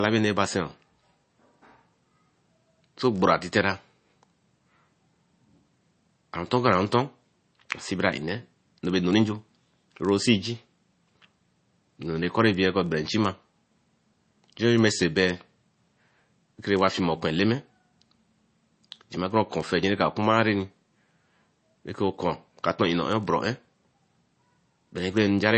nimasiam, seh burrow titerah atakinanton sibira nne no be noniyo rosiji none coribiabe benjima kor wa bere fio okun eleme jima kor okun okumarin ku okun ka ton eh burrow eh, bere kor nja